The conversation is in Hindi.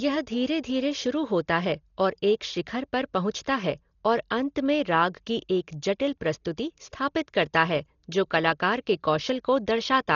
यह धीरे धीरे शुरू होता है और एक शिखर पर पहुँचता है और अंत में राग की एक जटिल प्रस्तुति स्थापित करता है जो कलाकार के कौशल को दर्शाता